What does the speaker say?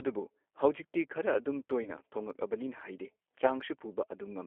ꯑꯗꯨꯕꯨ ꯍꯧꯖꯤꯛꯇꯤ ꯈꯔ ꯑꯗꯨꯝ ꯇꯣꯏꯅ ꯊꯣꯡꯉꯛꯑꯕꯅꯤꯅ ꯍꯩꯔꯦ ꯆꯥꯡꯁꯨ ꯄꯨꯕ ꯑꯗꯨꯝ